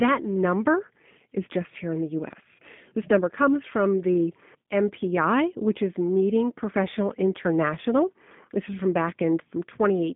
that number is just here in the US. This number comes from the MPI, which is Meeting Professional International. This is from back in from 2018.